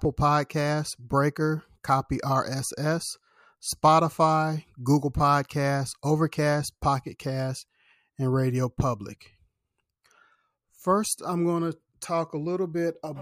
Podcasts, Breaker, Copy RSS, Spotify, Google Podcasts, Overcast, Pocket Cast, and Radio Public. First, I'm going to talk a little bit